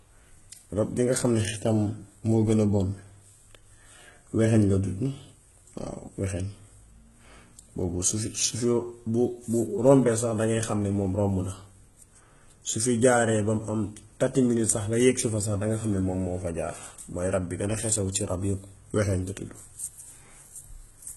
Rab bi nga xam ne xetam moo gën a bon wexen la tuddu waaw wexeñ boobu bu siisoo, bu bu rombee sax nga xam ne moom romb na. Su fi jaaree ba am tati minit sax nga yegsi fa sax dangay xam ni moom moo fa jaar. Mooy rab bi gën a xesew si rab yépp. wexeñ la tuddu.